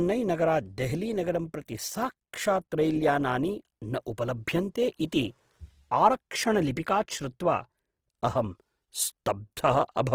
चेन्नैनगरात् देहलीनगरं प्रति साक्षात् रैल्यानानि न उपलभ्यन्ते इति आरक्षणलिपिकात् श्रुत्वा अहं स्तब्धः अभवम्।